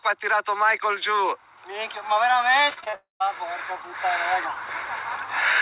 ha tirato Michael giù. Minchia, ma veramente? Ah, porca puttana,